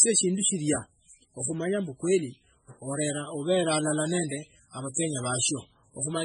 shindu shilia okhumanya mbu kweli ubele alala ne abakenya basio khumaanisha